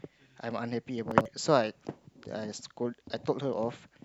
I'm unhappy about it so I I scold I talk her off